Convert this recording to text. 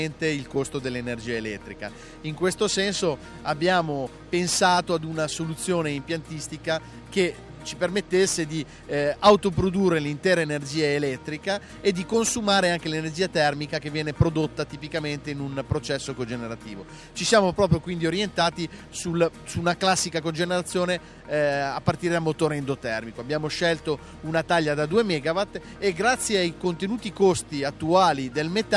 il costo dell'energia elettrica. In questo senso abbiamo pensato ad una soluzione impiantistica che ci permettesse di eh, autoprodurre l'intera energia elettrica e di consumare anche l'energia termica che viene prodotta tipicamente in un processo cogenerativo. Ci siamo proprio quindi orientati sul, su una classica cogenerazione eh, a partire dal motore endotermico. Abbiamo scelto una taglia da 2 MW e grazie ai contenuti costi attuali del metano